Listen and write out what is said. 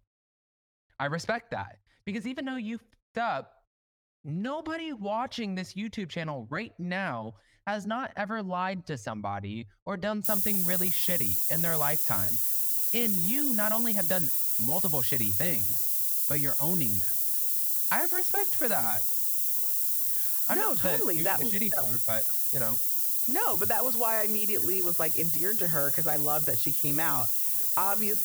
I respect that because even though you fucked up, Nobody watching this YouTube channel right now has not ever lied to somebody or done something really shitty in their lifetime. And you not only have done multiple shitty things, but you're owning them. I have respect for that. I no, totally. That, was shitty part, but you know. No, but that was why I immediately was like endeared to her because I love that she came out.